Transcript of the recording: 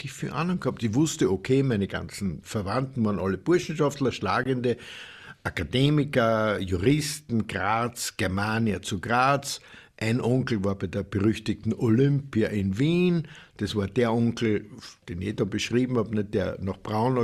viel Ahnung gehabt. Ich wusste, okay, meine ganzen Verwandten waren alle Burschenschaftler, Schlagende, Akademiker, Juristen, Graz, Germania zu Graz. Ein Onkel war bei der berüchtigten Olympia in Wien. Das war der Onkel, den ich da beschrieben habe, der nach Braunau